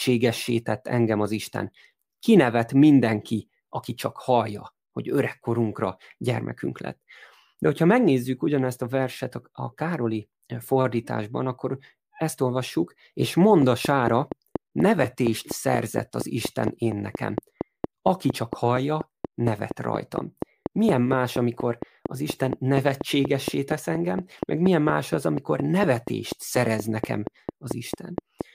nevetségessé tett engem az Isten. Kinevet mindenki, aki csak hallja, hogy öregkorunkra gyermekünk lett. De hogyha megnézzük ugyanezt a verset a Károli eh, fordításban, akkor ezt olvassuk, és mond a Sára, nevetést szerzett az Isten én nekem. Aki csak hallja, nevet rajtam. Milyen más, amikor az Isten nevetségessé tesz engem, meg milyen más az, amikor nevetést szerez nekem az Isten.